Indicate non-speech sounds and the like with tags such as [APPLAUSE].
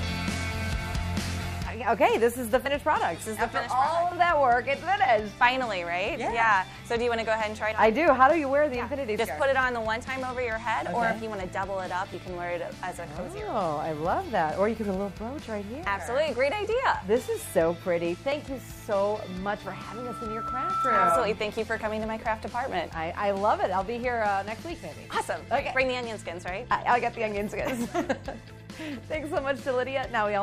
Okay, this is the finished product. This is After all product. of that work, it's finished. Finally, right? Yeah. yeah. So do you want to go ahead and try it on? I do. How do you wear the yeah. Infinity Just scarf? put it on the one time over your head, okay. or if you want to double it up, you can wear it as a cozy. Oh, I love that. Or you could put a little brooch right here. Absolutely. Great idea. This is so pretty. Thank you so much for having us in your craft room. Absolutely. Thank you for coming to my craft department. I, I love it. I'll be here uh, next week, maybe. Awesome. Okay. Bring the onion skins, right? I, I get the onion skins. [LAUGHS] [LAUGHS] Thanks so much to Lydia. Now we all